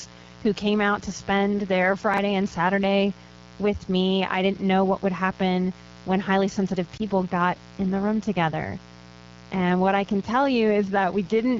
who came out to spend their Friday and Saturday with me. I didn't know what would happen when highly sensitive people got in the room together. And what I can tell you is that we didn't